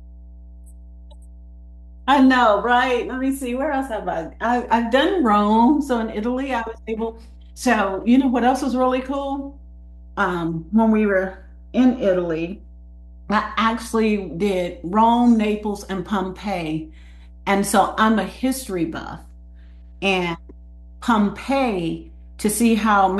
I know, right? Let me see. Where else have I? I I've done Rome. So in Italy, I was able. So you know what else was really cool? Um, when we were in Italy, I actually did Rome, Naples, and Pompeii. And so I'm a history buff. And Pompeii to see how